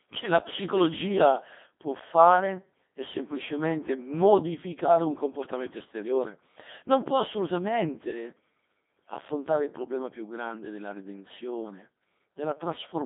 che la psicologia può fare è è semplicemente modificare un comportamento esteriore. Non può assolutamente affrontare il problema più grande della redenzione, della